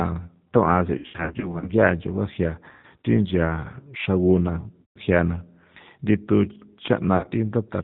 toan seen cha nchuba inkía nchuba gia yuu thin ncha xaguna bajia na dithu chaꞌna thi ndhata